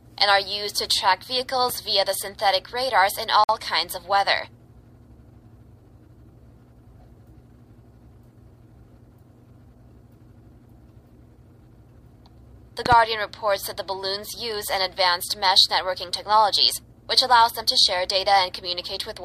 and are used to track vehicles via the synthetic radars in all kinds of weather. The Guardian reports that the balloons use an advanced mesh networking technologies, which allows them to share data and communicate with